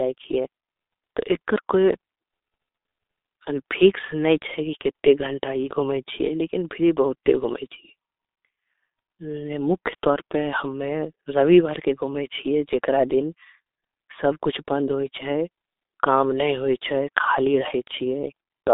छे एकर कोई। फिक्स नई छे की कितना घूमे जाई। छे हमरा के रविवार के घूमे जाय। छीये जब काम नई होय छीये।